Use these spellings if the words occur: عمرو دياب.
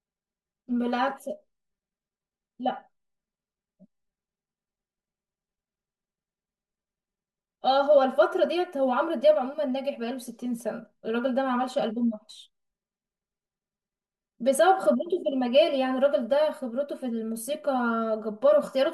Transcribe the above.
بالعكس لا اه هو الفترة ديت هو عمرو دياب عموما ناجح بقاله 60 سنة الراجل ده ما عملش ألبوم وحش بسبب خبرته في المجال يعني الراجل ده خبرته في الموسيقى جبارة واختياراته